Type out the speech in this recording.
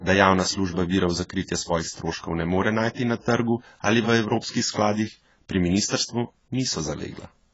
da javna služba virov za kritje svojih stroškov ne more najti na trgu ali v evropskih skladih, pri ministrstvu niso zalegla.